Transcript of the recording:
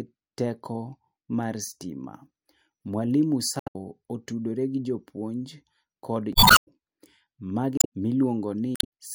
teko mar stima. Mwalimu otudore gi jopuonj kod Magi miluongo ni